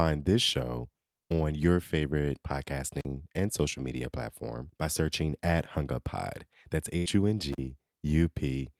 find this show on your favorite podcasting and social media platform by searching at Hung Up Pod. That's H U N G U P